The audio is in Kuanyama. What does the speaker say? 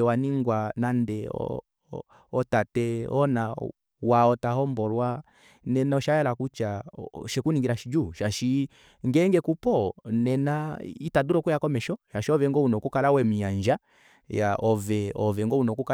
ovewaningwa nande otategona waa oo tahombolwa nena oshayela kutya oshekuningila shidjuu shaashi ngenge kupo nena itadulu okuya komesho shaashi oove ngoo una okukala wemuyandja ove ove ngoo una okukala